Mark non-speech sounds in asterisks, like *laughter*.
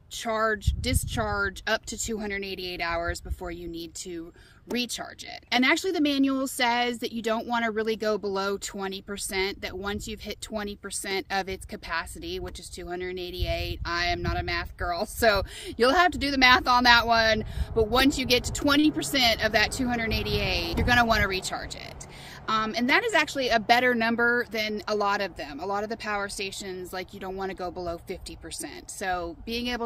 charge, discharge up to 288 hours before you need to recharge it. And actually, the manual says that you don't want to really go below 20%, that once you've hit 20% of its capacity, which is 288, I am not a math girl, *laughs* so you'll have to do the math on that one. But once you get to 20% of that 288, you're going to want to recharge it. Um, and that is actually a better number than a lot of them. A lot of the power stations, like you don't want to go below 50%. So being able